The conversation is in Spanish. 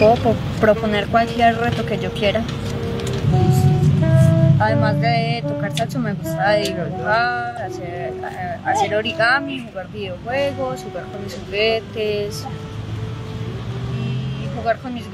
puedo proponer cualquier reto que yo quiera. Además de tocar saxo me gusta dibujar, hacer, eh, hacer origami, jugar videojuegos, jugar con mis juguetes y jugar con mis